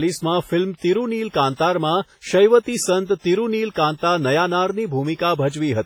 film 'તિરૂનીલકાંતાર'માં શૈવતી સંત તિરૂનીલકાંતા નયાનારની ભૂમિકા ભજવી